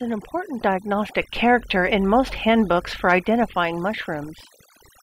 an important diagnostic character in most handbooks for identifying mushrooms.